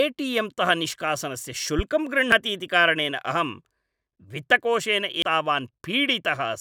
ATM तः निष्कासनस्य शुल्कं गृह्णाति इति कारणेन अहं वित्तकोषेन एतावान् पीडितः अस्मि ।